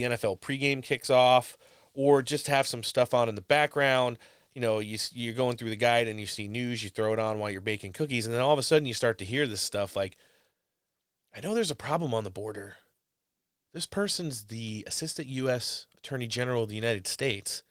NFL pregame kicks off, or just have some stuff on in the background. You know, you, you're going through the guide and you see news, you throw it on while you're baking cookies, and then all of a sudden you start to hear this stuff like, I know there's a problem on the border. This person's the assistant U.S. Attorney General of the United States.